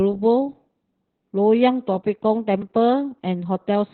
Terubok Loyang Tua Pek Kong Temple and Hotel